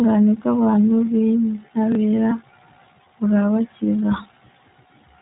bw'abantu b'intabera burabakiza